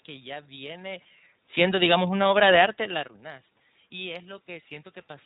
que ya viene siendo, digamos, una obra de arte, la arruinas. Y es lo que siento que